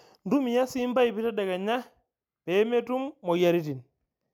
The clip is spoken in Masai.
Ntumiya sii mpaipi tedekenya pee metum moyiaritin.